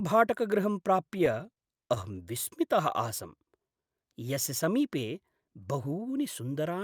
भाटकगृहं प्राप्य अहं विस्मितः आसं, यस्य समीपे बहूनि सुन्दराणि